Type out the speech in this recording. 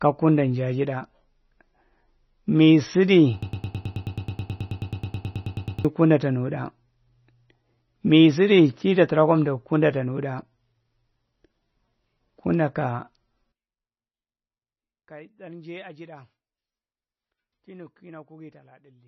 kudd ja; ajidtda mi sidi kuda ja’a jidtda mi sidi kitaa jikunyi kuda ta nudutda mi kita traakwandagu kunda ta nudu tda kuuda ka kayae kaya-ɗarr jae asiɗɗa kinu kina kugi italaazaɗull